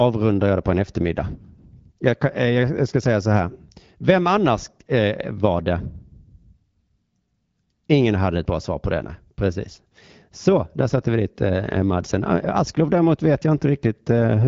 avrundar jag det på en eftermiddag. Jag, jag ska säga så här, vem annars eh, var det Ingen hade ett bra svar på det, nej. Precis. Så, där satte vi dit eh, Madsen. Eh, Asklov däremot vet jag inte riktigt eh, hur